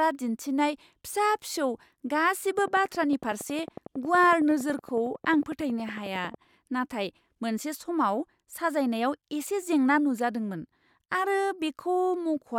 दिन्थिनाय फिसा फिसौ गासिबो बाथ्रानि फारसे गुवार नोजोरखौ आं फोथायनो हाया, नाथाय मोनसे समाव साजायनायाव एसे जेंना नुजादोंमोन आरो बेखौ